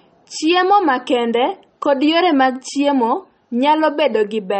Chiemo makende kod yore mag chiemo nyalo bedo gi